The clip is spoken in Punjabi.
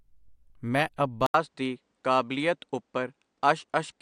ਮੈਂ ਅੱਬਾਸ ਦੀ ਕਾਬਲੀਅਤ ਉਪਰ ਅਸ਼-ਅਸ਼